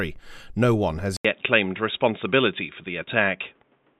No one has yet claimed responsibility for the attack.